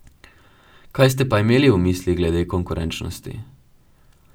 Kaj ste pa imeli v mislih glede konkurenčnosti?